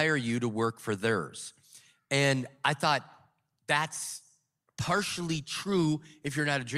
hire you to work for theirs. And I thought that's partially true if you're not a